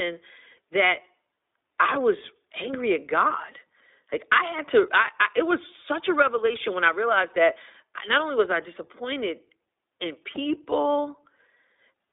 that I was angry at God. Like I had to, I, I it was such a revelation when I realized that not only was I disappointed in people,